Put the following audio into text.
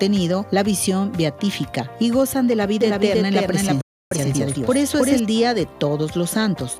obtenido la visión beatífica y gozan de la vida eterna en la presencia de Dios. Por eso es el Día de Todos los Santos.